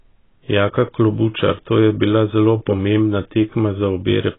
Jaka Klobučar: "To je bila zelo pomembna tekma za obe